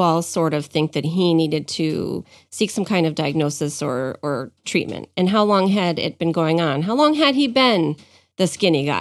all sort of think that he needed to seek some kind of diagnosis or or treatment? And how long had it been going on? How long had he been the skinny